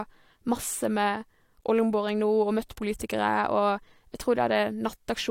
masse med oljeboring nå og møtt politikere, og jeg tror de hadde nattaksjon